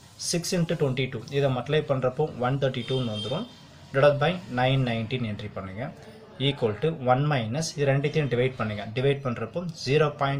six into twenty two இதை multiply பண்ணுறப்போ one thirty டூன்னு வந்துடும் divide by nine nineteen entry பண்ணுங்கள் ஈக்குவல் டு ஒன் மைனஸ் இது ரெண்டுத்தையும் டிவைட் பண்ணுங்கள் டிவைட் பண்ணுறப்போ ஜீரோ பாயிண்ட்